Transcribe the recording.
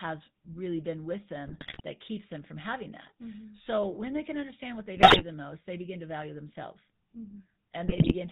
has really been with them that keeps them from having that. Mm-hmm. So when they can understand what they value the most, they begin to value themselves. Mm-hmm. And they begin